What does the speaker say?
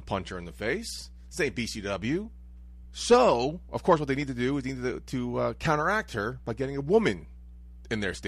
punch her in the face. This ain't BCW. So, of course, what they need to do is they need to, to uh, counteract her by getting a woman in their